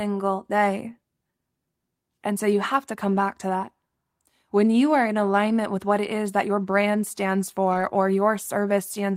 single day. And so you have to come back to that when you are in alignment with what it is that your brand stands for or your service stands